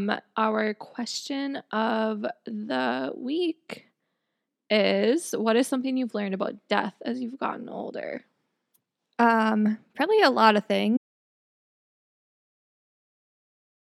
our question of the week is what is something you've learned about death as you've gotten older? Um, probably a lot of things.